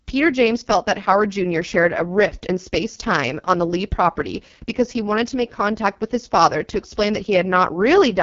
Peter James felt that Howard Jr. shared a rift in space time on the Lee property because he wanted to make contact with his father to explain that he had not really died